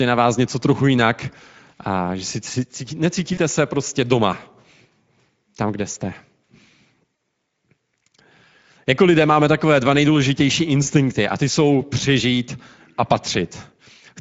na vás něco trochu jinak a že si cítí, necítíte se prostě doma, tam, kde jste. Jako lidé máme takové dva nejdůležitější instinkty a ty jsou přežít a patřit.